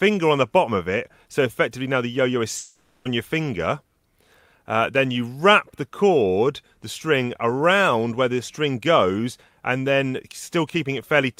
finger on the bottom of it, so effectively now the yo yo is on your finger. Uh, then you wrap the cord, the string, around where the string goes, and then still keeping it fairly